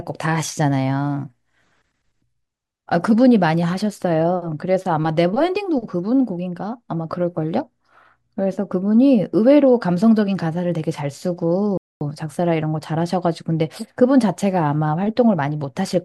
작곡 다 하시잖아요. 아, 그분이 많이 하셨어요. 그래서 아마 네버엔딩도 그분 곡인가? 아마 그럴걸요? 그래서 그분이 의외로 감성적인 가사를 되게 잘 쓰고 작사라 이런 거 잘하셔가지고 근데 그분 자체가 아마 활동을 많이 못 하실